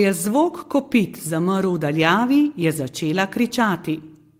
je zvok kopit zamrl v daljavi, je začela kričati.